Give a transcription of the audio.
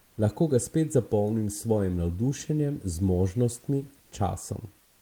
Lahko ga spet zapolnim s svojim navdušenjem, zmožnostmi, časom ...